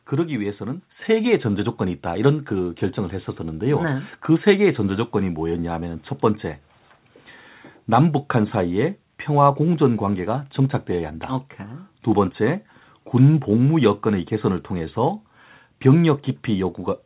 그러기 위해서는 세 개의 전제 조건이 있다. 이런 그 결정을 했었었는데요. 네. 그세 개의 전제 조건이 뭐였냐 하면 첫 번째 남북한 사이에 평화 공존 관계가 정착되어야 한다. 오케이. 두 번째 군 복무 여건의 개선을 통해서 병력 깊이 요구가